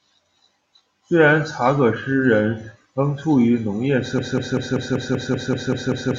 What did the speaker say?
虽然查戈斯人仍处于农业社